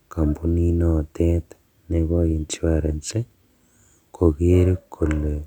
kompuninotet nebo insurance koker kole